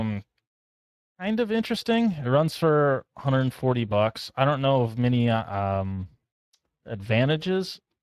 um kind of interesting. It runs for 140 bucks. I don't know of many uh, um advantages